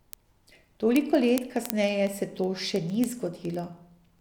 Toliko let kasneje se to še ni zgodilo.